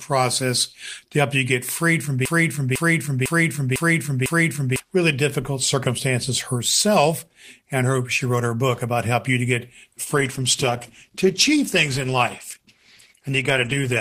process to help you get freed from being really difficult circumstances herself. And her, she wrote her book about help you to get freed from stuck to achieve things in life. And you got to do